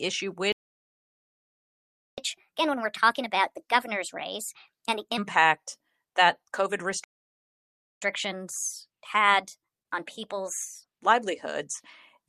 issue which again when we're talking about the governor's race and the impact that covid restrictions had on people's livelihoods